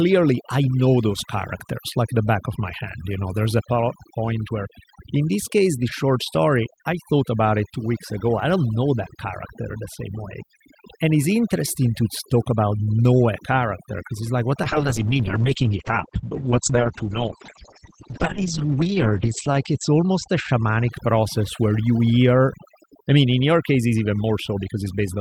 clearly I know those characters like the back of my hand you know there's a po- point where in this case, the short story, I thought about it two weeks ago. I don't know that character the same way. And it's interesting to talk about know a character because it's like, what the hell does it mean? You're making it up. What's there to know? But it's weird. It's like it's almost a shamanic process where you hear. I mean, in your case, it's even more so because it's based on